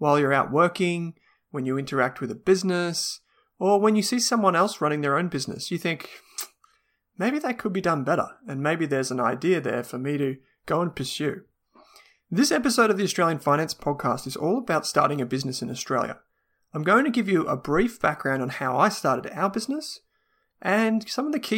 while you're out working, when you interact with a business, or when you see someone else running their own business. You think, maybe that could be done better, and maybe there's an idea there for me to go and pursue. This episode of the Australian Finance Podcast is all about starting a business in Australia. I'm going to give you a brief background on how I started our business and some of the key